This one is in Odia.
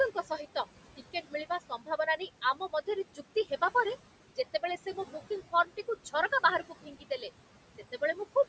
ସହିତ ଟିକେଟ୍ ମିଳିବା ସମ୍ଭାବନା ନେଇ ଆମ ମଧ୍ୟରେ ଯୁକ୍ତି ହେବା ପରେ, ଯେତେବେଳେ ସେ ମୋ ବୁକିଂ ଫର୍ମଟିକୁ ଝରକା ବାହାରକୁ ଫିଙ୍ଗି ଦେଲେ, ସେତେବେଳେ ମୁଁ ଖୁବ୍